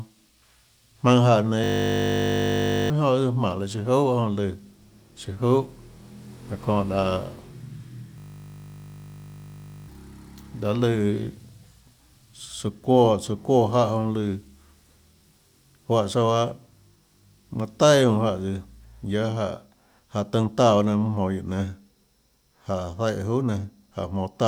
jmaønã minhà jonã guiohà tsøã jmáhå siâ juhà juhà laã çóhã laê lùã søã çuóã jáhã søã çuóãjáhã jonã lùãjuáhã tsouã lahâ manã taià juáhã tsøã guiaâ jáhã jáhã tønã táã bahâ nénâ mønâ jmonå guióå nénâ jáhã zaíhã juhà nénâ jáhã jmonå táã baâ